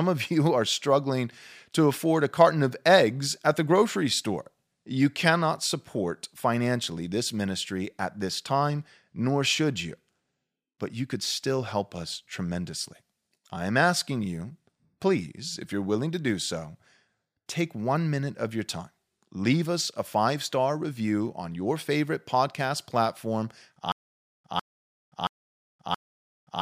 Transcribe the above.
of you are struggling to afford a carton of eggs at the grocery store. You cannot support financially this ministry at this time, nor should you. But you could still help us tremendously. I am asking you, please, if you're willing to do so, take one minute of your time. Leave us a five star review on your favorite podcast platform,